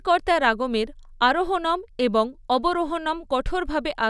মেলকর্তা রাগমের আরোহণম এবং অবরোহণম কঠোরভাবে